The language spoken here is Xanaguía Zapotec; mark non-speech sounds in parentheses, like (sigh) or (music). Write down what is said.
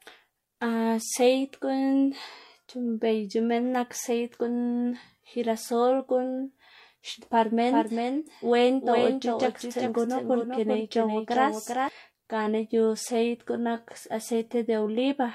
(hesitation) seid guꞌn c̲h̲uꞌnnbeyc̲h̲a minn nak seid guꞌn jirasol guꞌn par minn wendoꞌc̲h̲a c̲h̲akstsiꞌn gunu porque neyc̲h̲owu gras gana yu seid guꞌn nak aseite de oliva,